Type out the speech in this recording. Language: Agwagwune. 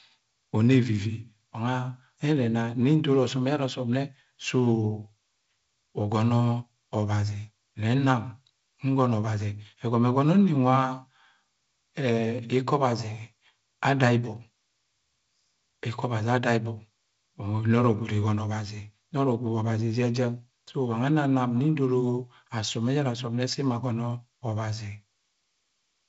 una evivi wa nwe ere ena nne se ugọno obazi ne nam ngọnọ ọbazi. Egomo egọnọ yẹ nam nni nwa ẹ ikọ ọbazi ẹ andaibo, ikọ ọbazi andaibo, nọrọ gwud wa ọbazi jẹ jẹng. Wange ena nam nni ndoro asom ẹjara asọm nnẹ se emo agọnọ ọbazi.